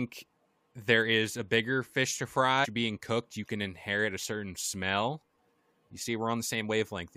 there is a bigger fish to fry, being cooked, you can inherit a certain smell. You see, we're on the same wavelength